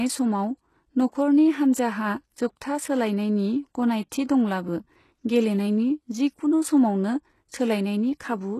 समाव नखरनि हान्जाहा जोब्था सोलायनायनि गनायथि दंब्लाबो गेलेनायनि जिखुनु समावनो सोलायनायनि खाबु